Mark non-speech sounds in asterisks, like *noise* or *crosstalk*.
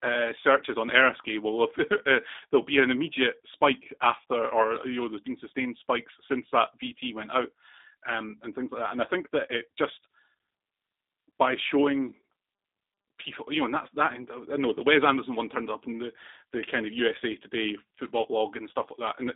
uh, searches on Eriskay will if, *laughs* uh, there'll be an immediate spike after or you know there's been sustained spikes since that VT went out um and things like that and I think that it just by showing people, you know, and that's that. And I know the Wes Anderson one turned up in the, the kind of USA Today football blog and stuff like that. And